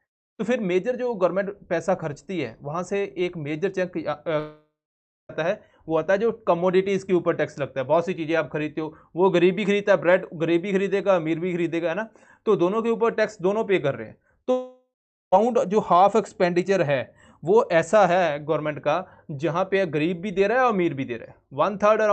तो फिर मेजर जो गवर्नमेंट पैसा खर्चती है वहाँ से एक मेजर चंक आता है वो आता है जो कमोडिटीज़ के ऊपर टैक्स लगता है बहुत सी चीज़ें आप खरीदते हो वो गरीब भी खरीदता है ब्रेड गरीब भी खरीदेगा अमीर भी खरीदेगा है ना तो दोनों के ऊपर टैक्स दोनों पे कर रहे हैं तो अराउंड जो हाफ एक्सपेंडिचर है वो ऐसा है गवर्नमेंट का जहाँ पे गरीब भी दे रहा है और अमीर भी दे रहा है वन थर्ड